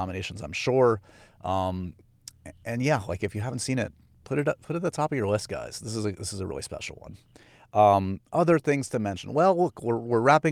nominations, I'm sure. Um, and yeah, like if you haven't seen it, put it up, put it at the top of your list, guys. This is a, this is a really special one. Um, other things to mention. Well, look, we're, we're wrapping